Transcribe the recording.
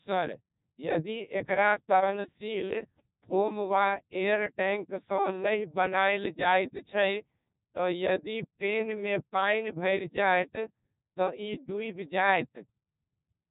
दोसर, यदि एकरा तरणशील फोम वा एयर टैङ्क सँ नहि बनायल जायत छै, तऽ यदि पेन मे पानि भरि जायत, तऽ इ डूबि जायत।